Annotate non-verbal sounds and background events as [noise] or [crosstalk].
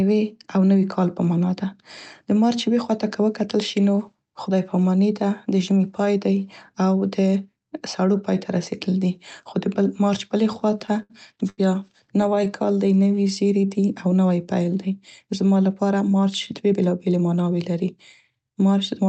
میوې او نوي کال په معنا ده. د مارچ یوې خواته که وکتل شي نو خدای پاماني ده، د ژمي پای دی او د سړو پای ته رسیدل دي. [unintelligible] خو د مارچ بلې خواته بیا نوی کال دی، نوي زیري دي او نوی پیل دی. زما لپاره مارچ دوې بیلابیلې معناوې لري. مارچ زما